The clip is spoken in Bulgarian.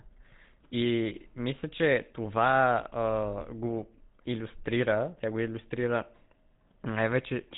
И мисля, че това а, го иллюстрира, тя го иллюстрира най-вече